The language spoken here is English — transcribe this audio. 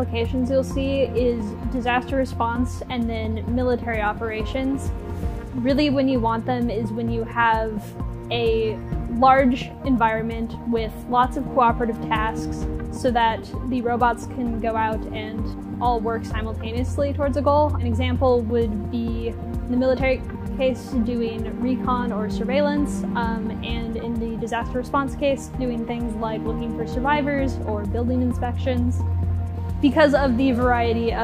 applications you'll see is disaster response and then military operations. Really when you want them is when you have a large environment with lots of cooperative tasks so that the robots can go out and all work simultaneously towards a goal. An example would be the military case doing recon or surveillance, um, and in the disaster response case, doing things like looking for survivors or building inspections because of the variety